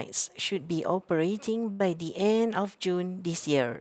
should be operating by the end of June this year